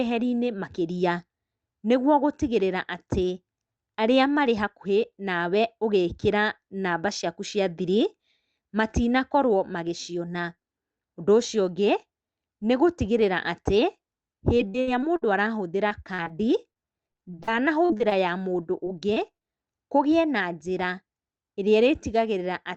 kĩeheri-inĩ makĩria, nĩ guo gutigĩrĩra atĩ arĩa marĩ hakuhĩ nawe ũgĩkĩra namba caku cia thiri, matinakorwo magĩciona. Ũndũ ũcio ũngĩ, nĩ gũtigĩrĩra atĩ hĩndĩ ĩrĩa mũndũ arahũthĩrea kandi, ndanahũthĩra ya mũndũ ũngĩ, kũgie na njĩra ĩrĩa ĩrĩtigagĩrĩra